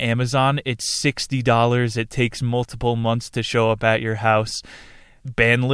Amazon, it's $60. It takes multiple months to show up at your house ban